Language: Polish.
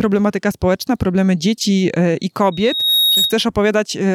problematyka społeczna, problemy dzieci i kobiet, że chcesz opowiadać